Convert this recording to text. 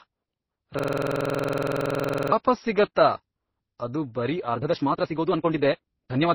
ವಾಪಸ್ ಸಿಗತ್ತಾ, ಅದು ಬರೀ ಅರ್ಧದಷ್ಟ್ ಮಾತ್ರ ಸಿಗೋದು ಅಂದ್ಕೊಂಡಿದ್ದೆ. ಧನ್ಯವಾದ